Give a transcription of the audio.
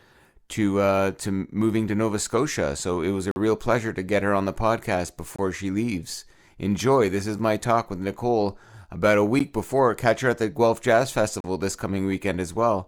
to uh, to moving to Nova Scotia. So it was a real pleasure to get her on the podcast before she leaves. Enjoy. This is my talk with Nicole about a week before. Catch her at the Guelph Jazz Festival this coming weekend as well.